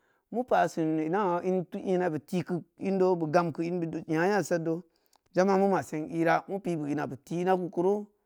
meu pasin inah-ina beu ti keu indo be gam keu in beudo nya-nya saddo ja mameu ma seng ira meu pobeu ina beuti ina keu kuru